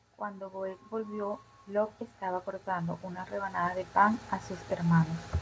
Cuando Goethe volvió, Lotte estaba cortando unas rebanadas de pan a sus hermanos.